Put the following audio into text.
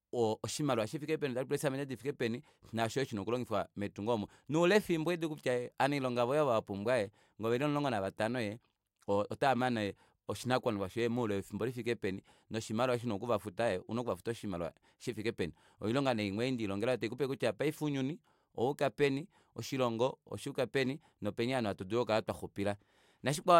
Oshimaliwa shifike peni otashipula eecements difike peni naasho kwali shina kulongifwa metungo omo noulefimbo ohadidulu kutya ovanailonga voye ava wapumbwa ngee oveli omulongo navatanho ota vadulu okuma oshinakuwanifwa shoye moule wefimbo lifike peni noshimaliwa eshi una okuvafuta ouna okuvafuta oshimaliwa shifike peni oyo oilonga nee imwe ei ndelilongela ei taikupe kutya paife ounyuni owayuka peni oshilongo osha yuka peni nopeni ovanhu hatu dulu okukala twaxupila nashikwao